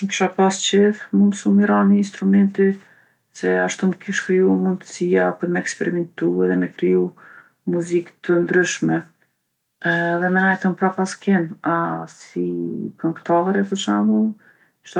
kisha pasë qejf mu msu mi ra ni instrumenti se ashtu m'kish kriju mundsija për me eksperimentu edhe me kriju muzikë të ndryshme edhe me nejtë n'prapaskenë. A si këngtare, për shembull, ish